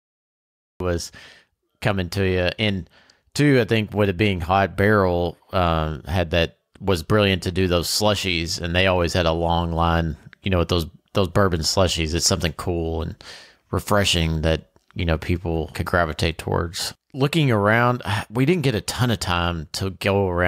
was coming to you. And two, I think with it being hot, Barrel uh, had that was brilliant to do those slushies, and they always had a long line. You know, with those those bourbon slushies, it's something cool and refreshing that you know people could gravitate towards looking around we didn't get a ton of time to go around